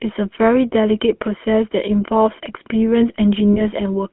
it's a very delicate process that involves experienced engineers and